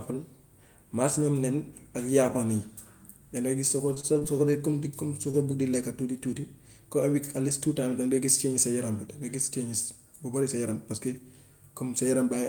apple maasu ñoom nen ak yàpp nii dangay gis soo ko sooy soo ko dee soo ko bugg di lekk tuuti tuuti ko under two times danga dee gis change sa yaram bi, dangay gis change bu bëri sa yaram bi, parce que comme sa yaram bi day